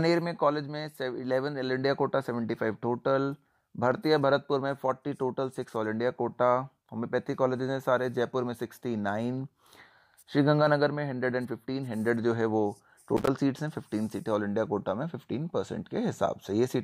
में कॉलेज में eleven all India quota seventy five total Bharatiya Bharatpur में forty total six all India quota homeopathy college हैं सारे जयपुर में सिक्सटी नाइन श्रीगंगानगर में हंड्रेड एंड फिफ्टीन हंड्रेड जो है वो टोटल सीट्स हैं फिफ्टीन सीटें ऑल इंडिया कोटा में फ़िफ्टीन परसेंट के हिसाब से ये